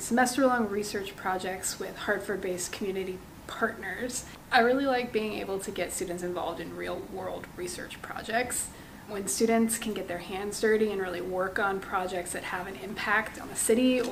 semester long research projects with Hartford based community partners. I really like being able to get students involved in real world research projects. When students can get their hands dirty and really work on projects that have an impact on the city or